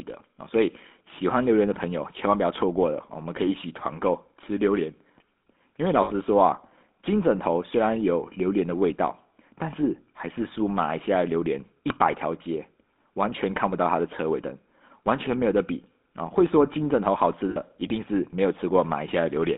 的啊，所以喜欢榴莲的朋友千万不要错过了，我们可以一起团购吃榴莲。因为老实说啊，金枕头虽然有榴莲的味道，但是还是输马来西亚榴莲一百条街，完全看不到它的车尾灯，完全没有的比啊。会说金枕头好吃的，一定是没有吃过马来西亚的榴莲。